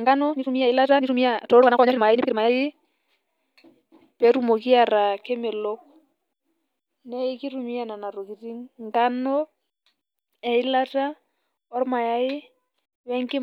nkano, nitumia eilata, nitumia toltung'anak onyor irmayai, nipik irmayai, petumoki ataa kemelok. Neeku kitumia nena tokiting'. Nkano, eilata, ormayai, we nkima